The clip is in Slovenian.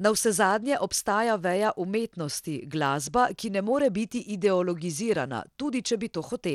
Navsezadnje obstaja veja umetnosti, glasba, ki ne more biti ideologizirana, tudi če bi to hotela.